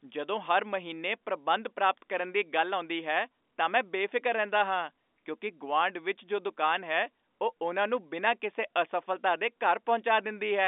ਜਦੋਂ ਹਰ ਮਹੀਨੇ ਪ੍ਰਬੰਧ ਪ੍ਰਾਪਤ ਕਰਨ ਦੀ ਗੱਲ ਆਉਂਦੀ ਹੈ, ਤਾਂ ਮੈਂ ਬੇਫ਼ਿਕਰ ਰਹਿੰਦਾ ਹਾਂ ਕਿਉਂਕਿ ਗੁਆਂਢ ਵਿੱਚ ਜੋ ਦੁਕਾਨ ਹੈ ਉਹ ਉਨ੍ਹਾਂ ਨੂੰ ਬਿਨਾਂ ਕਿਸੇ ਅਸਫ਼ਲਤਾ ਦੇ ਘਰ ਪਹੁੰਚਾ ਦਿੰਦੀ